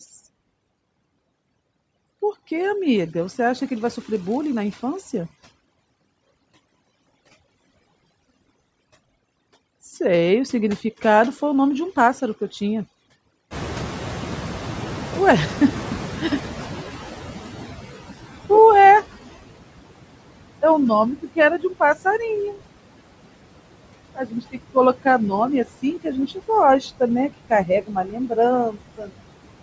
Por quê, amiga? Você acha que ele vai sofrer bullying na infância? Sei, o significado foi o nome de um pássaro que eu tinha. Ué, ué, é o nome do que era de um passarinho. A gente tem que colocar nome assim que a gente gosta, né? Que carrega uma lembrança.